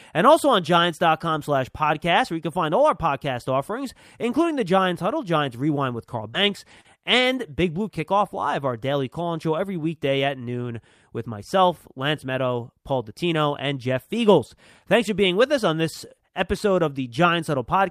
and also on giants.com slash podcast where you can find all our podcast offerings, including the Giants Huddle, Giants Rewind with Carl Banks, and Big Blue Kickoff Live, our daily call-in show every weekday at noon with myself, Lance Meadow, Paul Dottino, and Jeff Feagles. Thanks for being with us on this episode of the Giant Huddle